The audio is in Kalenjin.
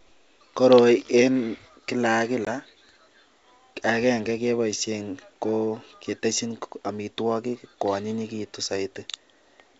Koroi en kila ka kila, agenge keboisien ketesyin amitwogik koanyinyekitun soiti,